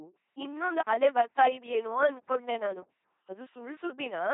ಇನ್ನೊಂದ್ ಅಲೆ ಬರ್ತಾ ಇದ್ಯೇನೋ ಅನ್ಕೊಂಡೆ ನಾನು. ಅದು ಸುಳ್ಳ್ ಸುದ್ದಿನಾ?!